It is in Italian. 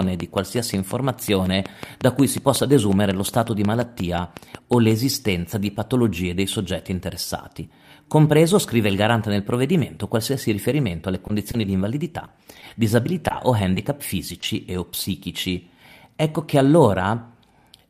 di qualsiasi informazione da cui si possa desumere lo stato di malattia o l'esistenza di patologie dei soggetti interessati, compreso, scrive il garante nel provvedimento, qualsiasi riferimento alle condizioni di invalidità, disabilità o handicap fisici e o psichici. Ecco che allora